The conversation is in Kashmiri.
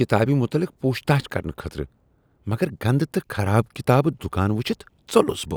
کتابِہ مطلق پوچھ تاچھ کرنہٕ خٲطرٕ مگر گندٕ تہٕ خراب کتاب دکان ؤچھتھ ژۄلُس بہٕ۔